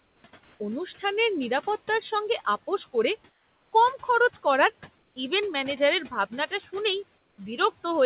অনুষ্ঠানের নিরাপত্তার সঙ্গে আপোস করে কম খরচ করার ইভেন্ট ম্যানেজারের ভাবনাটা শুনেই বিরক্ত হয়ে